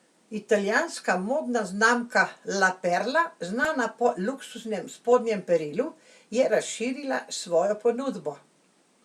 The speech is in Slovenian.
Italijanska modna znamka La Perla, znana po luksuznem spodnjem perilu, je razširila svojo ponudbo.